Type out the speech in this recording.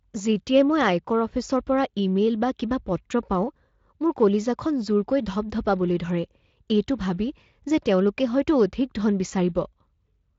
যেতিয়াই মই আয়কৰ অফিচৰ পৰা ইমেইল বা কিবা পত্ৰ পাওঁ, মোৰ কলিজাখন জোৰকৈ ধপধপাবলৈ ধৰে এইটো ভাবি যে তেওঁলোকে হয়তো অধিক ধন বিচাৰিব